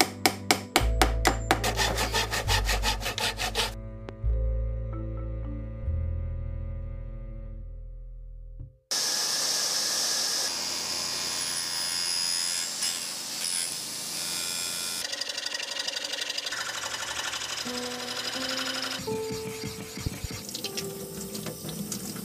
Thank you.